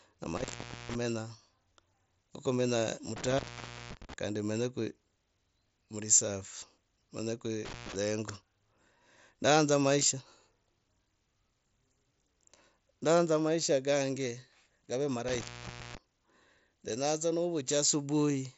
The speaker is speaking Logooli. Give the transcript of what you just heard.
amaisha kokomenya, kokomenya kondi menyeko mureserve. Menyeko hengo ndayanza maisha ndayanza maisha gange gava marahi Kenyaa dza novucha asubuhi